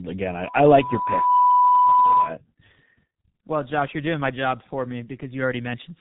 again, I, I like your picks. I'll say that. Well, Josh, you're doing my job for me because you already mentioned